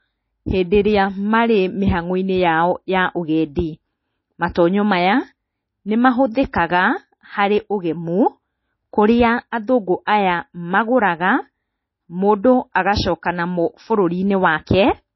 hĩndĩ ĩrĩa marĩ mĩhang'o-inĩ yao ya ũgendi. Matonyo maya nĩ mahũthĩkaga harĩ ũgemu kũrĩa athũngũ aya magũraga mũndũ agacoka namo bũrũri-inĩ wake,